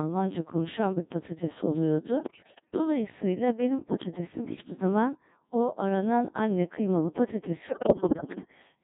Almanca konuşan bir patates oluyordu Dolayısıyla benim patatesim hiçbir zaman o aranan anne kıymalı patatesi olamadı.